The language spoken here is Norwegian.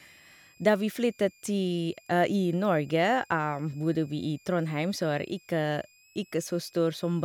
Da vi flyttet ti i Norge, bodde vi i Trondheim, som var ikke ikke så stor som